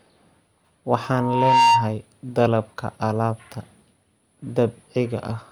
Waxaan leenahay dalabka alaabta dabiiciga ah.